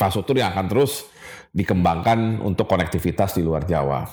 infrastruktur yang akan terus dikembangkan untuk konektivitas di luar Jawa.